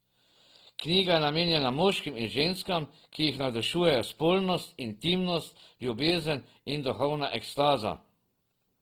Knjiga je namenjena moškim in ženskam, ki jih navdušujejo spolnost, intimnost, ljubezen in duhovna ekstaza.